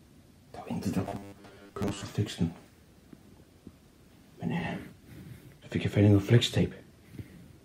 Der var intet, der kunne køres for fiksen. Men øh, så fik jeg fat i noget flextape.